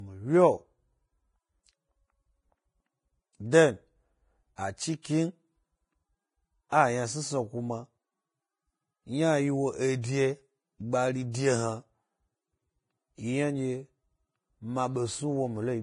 mi wyo. Then, acikin e ayna-snisni kuma, yna ayi wo ede gbari de hna, yi ynanɗye ma ɓe snu wo mi le